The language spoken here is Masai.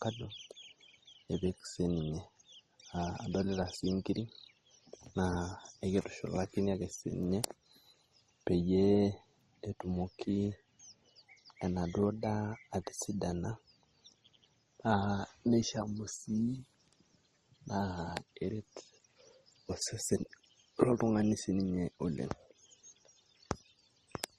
avocado nipik sininye. Adolita sii nkirik naa kitushulakini ake siinye peyie etumoki enaduo daa atisidina naa nishamu sii naa eret osesen loltung'ani sininye oleng'.